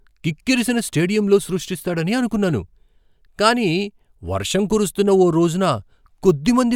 కిక్కిరిసిన స్టేడియంలో సృష్టిస్తాడని అనుకున్నాను, కానీ వర్షం కురుస్తున్న ఓ రోజున కొద్ది మంది